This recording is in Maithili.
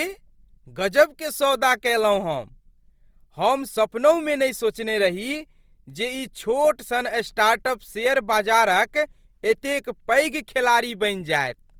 गजबके सौदा कएलहुँ हम! हम सपनहुमे नहि सोचने रही जे ई छोट सन स्टार्टअप शेयर बजारक एतेक पैघ खेलाड़ी बनि जायत।